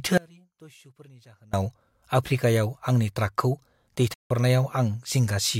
लैथोआरि जाहोनाव आफ्रीकायाव आंनि ट्राकखौ दैथायहरनायाव आं जिंगा